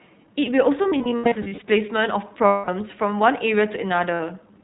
it will also minimise the displacement of problems from one area to another